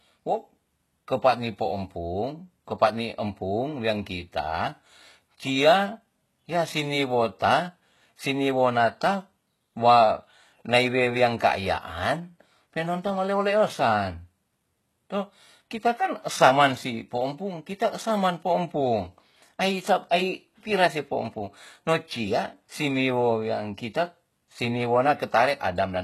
wo kepak ni po empung- kepak ni empung wean kita cia ya si ni wota si wonata wa nae we wean kaiyaan pendon ta ma leo leosan toh kita kan esa man si po empung kita esa man po empung ai sa ai pira se po empung. no cia sini wo wean kita sini wona ketare adam dan